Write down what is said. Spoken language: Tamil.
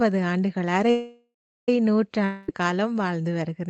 ஆண்டுகள் அரை நூற்றாண்டு காலம் வாழ்ந்து